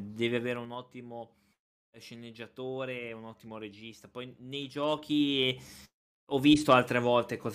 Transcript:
devi avere un ottimo eh, sceneggiatore un ottimo regista poi nei giochi ho visto altre volte cose